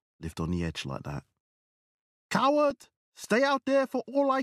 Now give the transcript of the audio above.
lived on the edge like that. Coward! Stay out there for all I